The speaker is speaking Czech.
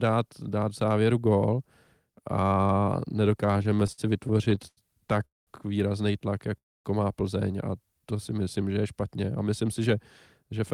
dát, dát závěru gól a nedokážeme si vytvořit tak výrazný tlak, jako má Plzeň a to si myslím, že je špatně. A myslím si, že že v